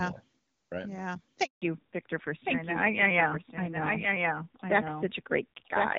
more, right? Yeah. you, Victor, for sharing that. I, yeah, I know. Zach's such a great guy.